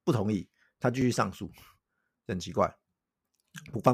不同意，他继续上诉，很奇怪，不放